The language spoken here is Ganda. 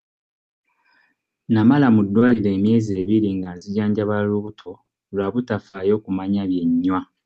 Namala mu ddwaliro emyezi ebiri nga nzijanjaba lubuto lwa butafaayo kumanya bye nnywa.